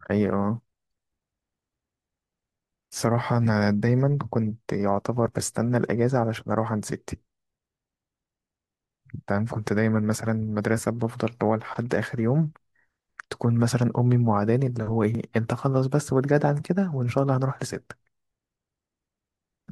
اي اه الصراحة أنا دايما كنت يعتبر بستنى الأجازة علشان أروح عند ستي تمام كنت دايما مثلا المدرسة بفضل هو لحد آخر يوم تكون مثلا أمي موعداني اللي هو إيه أنت خلص بس واتجدع عن كده وإن شاء الله هنروح لستك